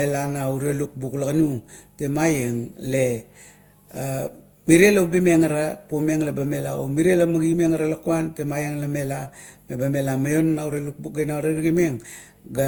omela naure lukbuk ula ganu, temaieng le mire la ubieng ara poieng leba mela, pa mire la magimeng ara lukuan temaieng la mela, ba mela maionang naure lukbuk ga leba ina terigimeng,